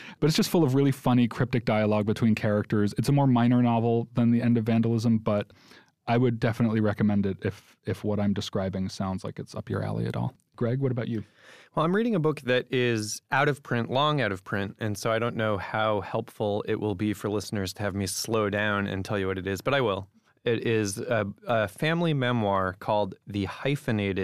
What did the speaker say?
but it's just full of really funny cryptic dialogue between characters it's a more minor novel than the end of vandalism but i would definitely recommend it if if what i'm describing sounds like it's up your alley at all Greg, what about you? Well, I'm reading a book that is out of print, long out of print, and so I don't know how helpful it will be for listeners to have me slow down and tell you what it is, but I will. It is a, a family memoir called The Hyphenated